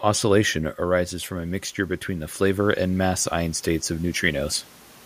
oscillation arises from a mixture between the flavor and mass eigenstates of neutrinos.